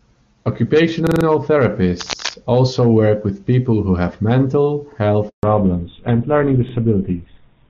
Occupational therapists also work with people who have mental health problems and learning disabilities.